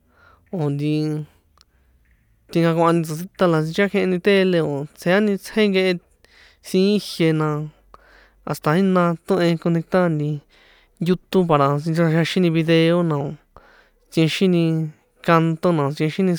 o̱ nti tjinkakohani tsosinta la sincheakjenheni tele, o̱ tsjeani tsjé nkehe siín jie na hasta jína tohe conectar nti you tuve, para sinchexroanxini video na o̱ tsienxini canto na, tsienxini